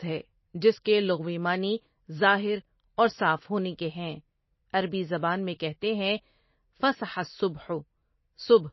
ہے جس کے لغوی معنی ظاہر اور صاف ہونے کے ہیں عربی زبان میں کہتے ہیں فَصَحَ الصبحُ صبح